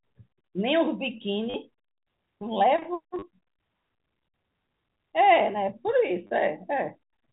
nem os biquíni, não levo. É, né? Por isso, é, é,